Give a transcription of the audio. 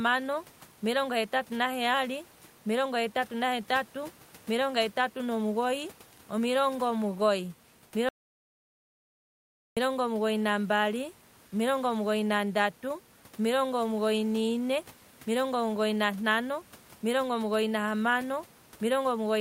nahamano, omilongo hetatu naheyali, omilongo hetatu nahetatu, omilongo hetatu nomugoyi, omilongo omugoyi, omilongo omilongo omugoyi nambali, omilongo omugoyi nandatu, omilongo omugoyi niine, omilongo omugoyi nantano, omilongo omugoyi nahamano, omilongo omugoyi